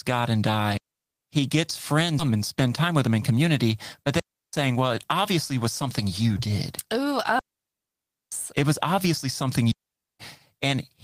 God and die. He gets friends come and spend time with him in community, but they saying, well, it obviously was something you did. Ooh, ugh, gross. It was obviously something you And